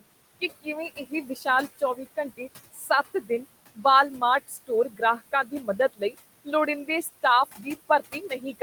ਕੀ ਕਿਵੇਂ ਇਹ ਵਿਸ਼ਾਲ ਚੌਵੀਂ ਘੰਟੇ ਸੱਤ ਦਿਨ ਵਾਲਮਾਰਟ ਸਟੋਰ ਗ੍ਰਾਹਕਾਂ ਦੀ ਮਦਦ ਲਈ ਲੋੜੀਂਦੇ ਸਟਾਫ ਦੀ ਭਰਤੀ ਨਹੀਂ ਕਰਦਾ